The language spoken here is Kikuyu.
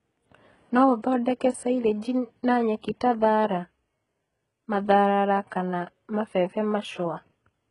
No ũthondeke saileji na nyeki ta thara, matharara kana mabebe macũa